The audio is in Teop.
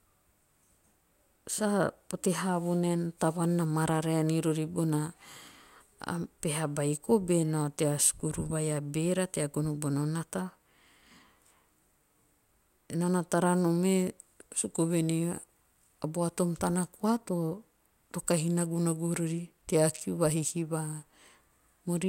sa pote haa vonaen tavaan na mararae nirori bona beiko be nao tea skuru vai a beera tea gono bono nata. Enaa na tara nom me. suku voen ei a buatom tana to kahi nagunagu rori tea kiu vahihiva.